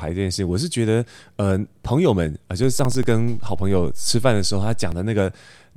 孩这件事，我是觉得呃，朋友们啊，就是上次跟好朋友吃饭的时候，他讲的那个